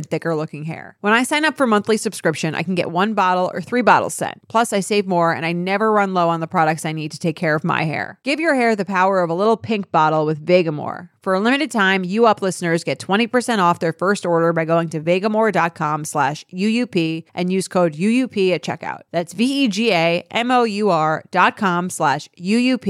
thicker looking hair. When I sign up for monthly subscription, I can get one bottle or three bottles sent. Plus, I save more and I never run low on the products I need to take care of my hair. Give your hair the power of a little pink bottle with Vegamour. For a limited time, you up listeners get 20% off their first order by going to vegamour.com slash UUP and use code UUP at checkout. That's V-E-G-A-M-O-U-R dot com slash UUP,